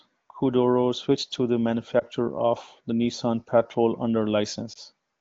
Khodro switched to the manufacture of the Nissan Patrol under licence.